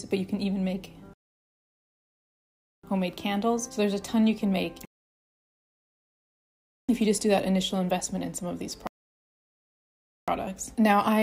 but you can even make homemade candles. So there's a ton you can make if you just do that initial investment in some of these products. Now I'm